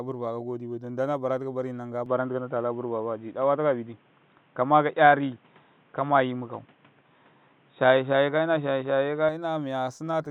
burba ka godi ba dondai na bara tika barina na nga baran tika natala burba baya jida wataka biti. Kama ka 'yari kamayi mukau, shaye-shaye kayina shaye shaye kayina miya sinatikau